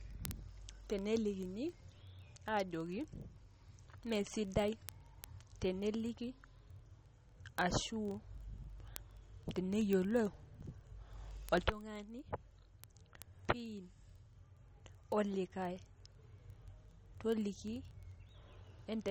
tenelikini aajoki mme sidai teneliki ashu teneyiolou oltugani pin olikae, toliki